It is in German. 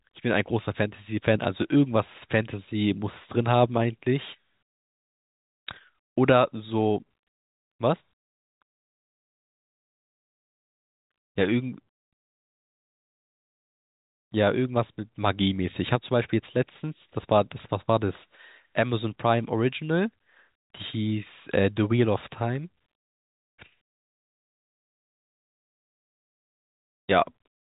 ich bin ein großer Fantasy-Fan, also irgendwas Fantasy muss es drin haben eigentlich. Oder so, was? Ja, irgend, ja, irgendwas mit Magie mäßig. Ich habe zum Beispiel jetzt letztens, das war das, was war das? Amazon Prime Original, die hieß äh, The Wheel of Time. Ja,